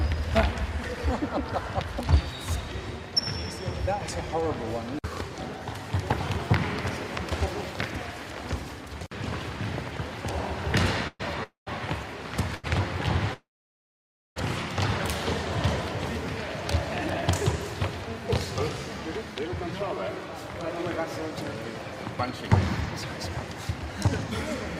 That's a horrible one. Bunching. That's